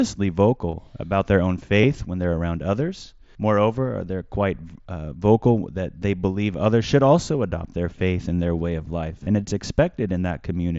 vocal about their own faith when they're around others Moreover, they're quite uh, vocal that they believe others should also adopt their faith and their way of life. And it's expected in that community